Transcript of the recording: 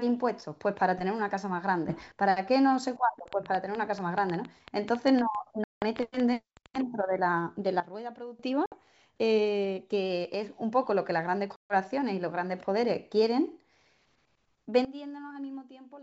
impuestos? Pues para tener una casa más grande. ¿Para qué no sé cuánto? Pues para tener una casa más grande, ¿no? Entonces no- nos meten de- dentro de la, de la rueda productiva eh, que es un poco lo que las grandes corporaciones y los grandes poderes quieren, vendiéndonos al mismo tiempo